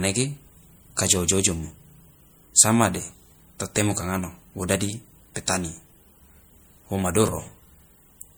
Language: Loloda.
manege kajo ojo- ojomo sama de totemo kangano wo dadi petani woma doro